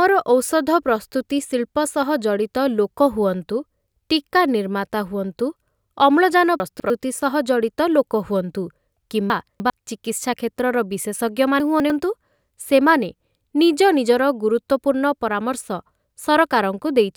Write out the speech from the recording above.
ଔଷଧ ପ୍ରସ୍ତୁତି ଶିଳ୍ପ ସହ ଜଡ଼ିତ ଲୋକ ହୁଅନ୍ତୁ, ଟିକା ନିର୍ମାତା ହୁଅନ୍ତୁ, ଅମ୍ଳଜାନ ପ୍ରସ୍ତୁତି ସହ ଜଡ଼ିତ ଲୋକ ହୁଅନ୍ତୁ କିମ୍ବା ଚିକିତ୍ସା କ୍ଷେତ୍ରର ବିଶେଷଜ୍ଞମାନେ ହୁଅନ୍ତୁ, ସେମାନେ ନିଜ ନିଜର ଗୁରୁତ୍ୱପୂର୍ଣ୍ଣ ପରାମର୍ଶ ସରକାରଙ୍କୁ